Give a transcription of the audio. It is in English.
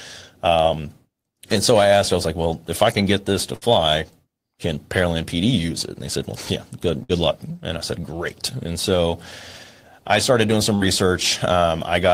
Um, and so I asked, I was like, well, if I can get this to fly, can Pearland PD use it? And they said, well, yeah, good, good luck. And I said, great. And so I started doing some research. Um, I got